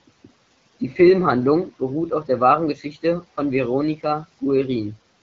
Die Filmhandlung beruht auf der wahren Geschichte von Veronica Guerin.